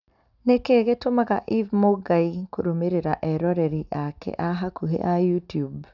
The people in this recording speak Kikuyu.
Nĩkĩĩ gĩtũmaga eve mũngai kũrũmĩrĩra eroreri ake a hakuhĩ a YouTUBE